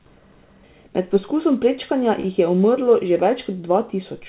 Med poskusom prečkanja jih je umrlo že več kot dva tisoč.